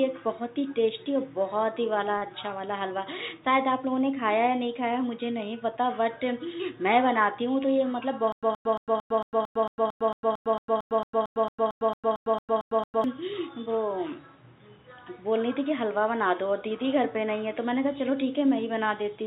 एक बहुत ही टेस्टी और बहुत ही वाला अच्छा वाला हलवा शायद आप लोगों ने खाया या नहीं खाया मुझे नहीं पता बट मैं बनाती हूँ तो ये मतलब बहुत वो बोल रही थी कि हलवा बना दो और दीदी घर पे नहीं है तो मैंने कहा चलो ठीक है मैं ही बना देती